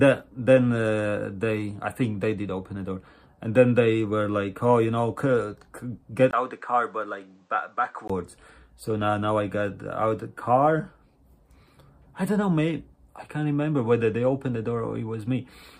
then then uh, they i think they did open the door and then they were like oh you know get out the car but like ba backwards so now now i got out the car i don't know maybe i can't remember whether they opened the door or it was me